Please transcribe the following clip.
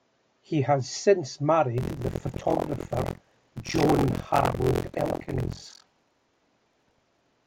He has since married the photographer Joan Harwood Elkins.